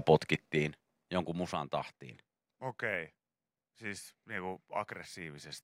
potkittiin jonkun musan tahtiin. Okei. Okay. Siis niinku aggressiivisesti.